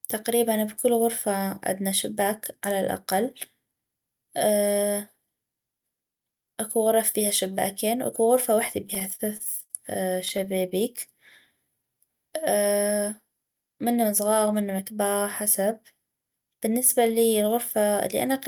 تقريبا بكل غرفة عدنا شباك على الاقل اكو غرف بيها شباكين اكو غرفة وحدي بيها ثث شبيبيك منم زغاغ منم كباغ حسب بالنسبة الي الغرفة الي انا